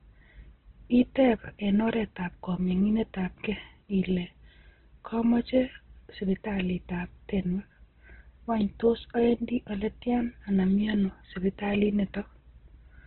itep en oretab kominginet ab gee ile komoche sipitalitab tenwek wany tos owendii oletian anan miono sipitalii niton,